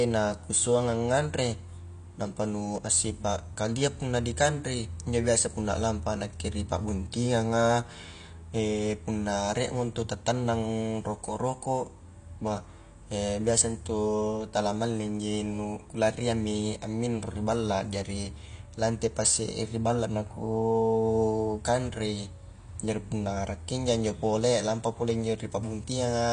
nah kusuang anganre, nampa nu assipa kalia punna dikanrei, injo biasa punna lampa a nakke ri pa buntinganga, punna rie mo intu ta tannang roko'-roko' bah biasa intu tala mallingji nu kulariangmi aminro ri balla jari lante pasi ri balla na ku kanrei jari punna arakki ija injo pole lampa pole injo ri pa buntinganga